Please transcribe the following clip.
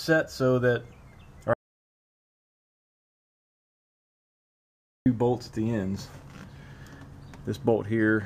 set so that or two bolts at the ends this bolt here